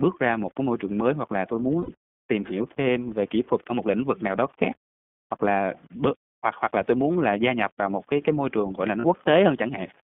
bước ra một cái môi trường mới hoặc là tôi muốn tìm hiểu thêm về kỹ thuật ở một lĩnh vực nào đó khác hoặc là bơ- hoặc hoặc là tôi muốn là gia nhập vào một cái cái môi trường gọi là nó quốc tế hơn chẳng hạn